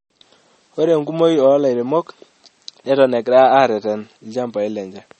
Ore enkumoi oo lairemok neton egira aareten ilchambai lenye.